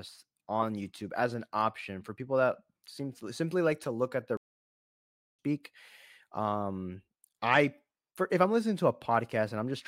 on YouTube as an option for people that seem to simply like to look at the speak. Um, I for if I'm listening to a podcast and I'm just